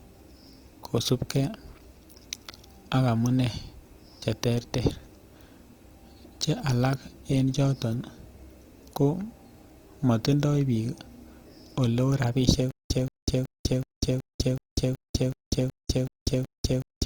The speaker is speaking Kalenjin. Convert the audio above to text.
kosipge ak amunee cheterter che alak en choton koo motindoo biik oleo rapisiek